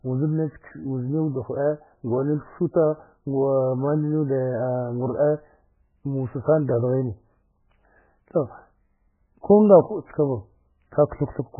wuzine da hdwida, ugne wude ka sota uga'a mnadani gurdi ma wusa sana dada ghine. To ku nga kube cava ka kutha katha, kur